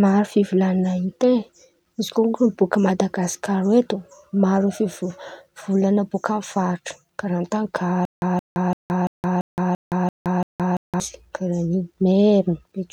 Maro fivolan̈ana hita e! Izy koa baka Madagasikara eto, maro fivo- volan̈ana baka amy faritry karàha Antakarana karàha io Merina,